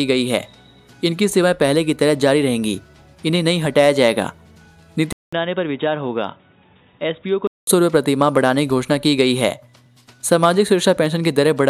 की गई है इनकी सेवाएं पहले की तरह जारी रहेंगी इन्हें नहीं हटाया जाएगा नीति बनाने पर विचार होगा एसपीओ को नौ सौ प्रति माह बढ़ाने की घोषणा की गई है सामाजिक सुरक्षा पेंशन की दरें